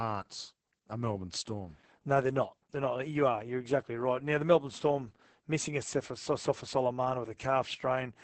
aren't a Melbourne Storm. No, they're not. They're not. You are. You're exactly right. Now, the Melbourne Storm missing Asofa-Solomona with a calf strain.